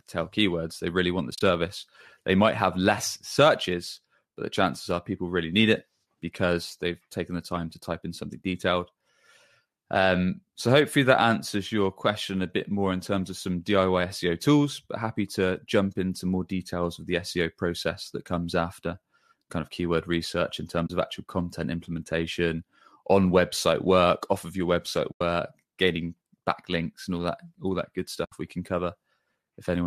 tail keywords, they really want the service. They might have less searches, but the chances are people really need it because they've taken the time to type in something detailed. Um, so hopefully that answers your question a bit more in terms of some DIY SEO tools, but happy to jump into more details of the SEO process that comes after kind of keyword research in terms of actual content implementation on website work, off of your website work, gaining backlinks and all that all that good stuff we can cover if anyone's